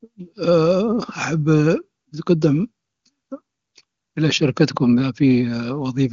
أحب اتقدم الى شركتكم إذا في وظيفة